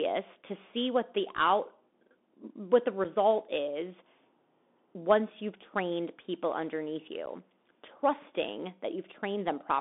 to see what the out what the result is once you've trained people underneath you. Trusting that you've trained them